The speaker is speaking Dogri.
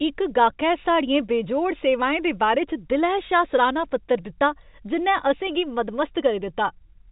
इक गाह्कै साढ़ियें बेजोड़ सेवाएं दे बारे च दिलै शा सराह्ना पत्र दित्ता जि'न्नै असें गी मदमस्त करी दित्ता।